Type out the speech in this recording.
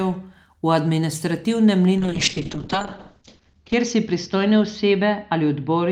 v administrativnem mlinu inštituta, kjer si pristojne osebe ali odbori